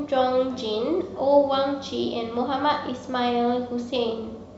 Chong Jin Owyang Chi and Mohamed Ismail Hussain